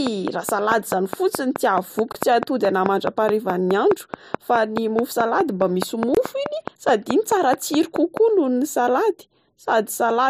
raha salady izany fotsiny tsy ahavoky, tsy ahatody ana mandrapaharivan'ny andro. Fa ny mofo salady mba misy mofo iny. Sady iny tsara tsiro kokoa noho ny salady. Sady salady